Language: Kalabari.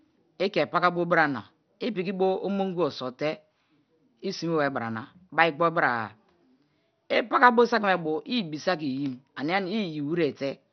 ike paka bo bra-a na ipiki bo omin gibo so̱ te̱ i sime bara na, bari gboru bra-a. I̱ paka bo̱ saki me̱ bo̱ i̱ ibi saki iyim ania-nia iyiwerete